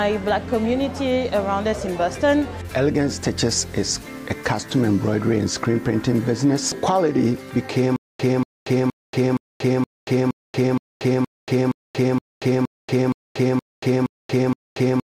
my black community around us in Boston. Elegant Stitches is a custom embroidery and screen printing business. Quality became our